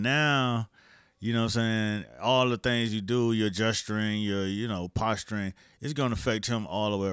Now, you know what I'm saying, all the things you do, your gesturing, your, you know, posturing, it's gonna affect him all the way